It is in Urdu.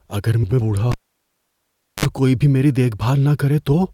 اگر میں بوڑھا کوئی بھی میری دیکھ بھال نہ کرے تو؟